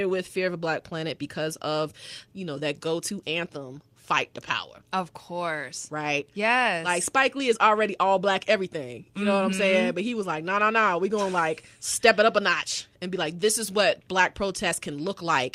with Fear of a Black Planet because of, you know, that go-to anthem fight the power. Of course. Right? Yes. Like Spike Lee is already all black everything. You know mm-hmm. what I'm mm-hmm. saying? But he was like, no, no, no, we're gonna like step it up a notch and be like, this is what black protest can look like